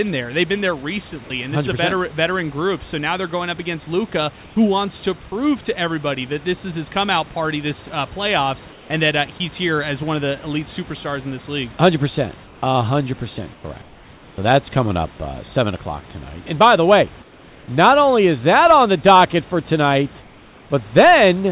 there. They've been there recently, and this 100%. is a veteran veteran group. So now they're going up against Luka, who wants to prove to everybody that this is his come out party this uh, playoffs, and that uh, he's here as one of the elite superstars in this league. Hundred percent, hundred percent correct. So that's coming up uh, seven o'clock tonight. And by the way, not only is that on the docket for tonight, but then